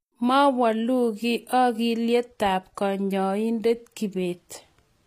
mawolu kiy okilietab kanyoindet kibet